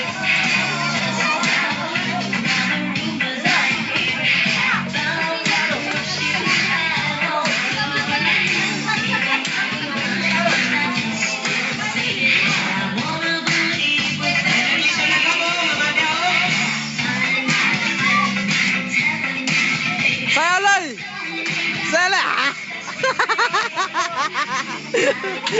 Ba lây Xe lạ